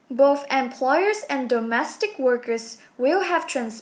both employers and domestic workers will have